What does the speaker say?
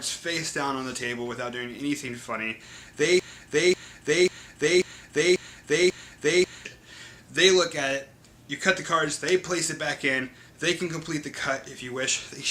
face down on the table without doing anything funny. They it. They look at it. You cut the cards. They place it back in. They can complete the cut if you wish. They